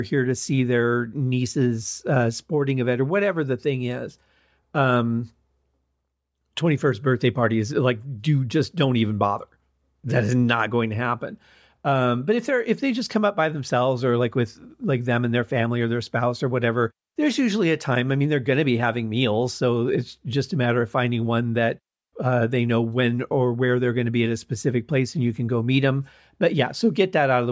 here to see their niece's uh, sporting event or whatever the thing is, um, twenty first birthday party is like do just don't even bother. That is not going to happen. Um, but if they're if they just come up by themselves or like with like them and their family or their spouse or whatever, there's usually a time. I mean, they're going to be having meals, so it's just a matter of finding one that uh, they know when or where they're going to be at a specific place and you can go meet them but yeah so get that out of the